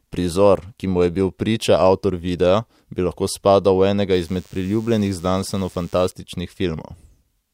Prizor, ki mu je bil priča avtor videa, bi lahko spadal v enega izmed priljubljenih znanstvenofantastičnih filmov.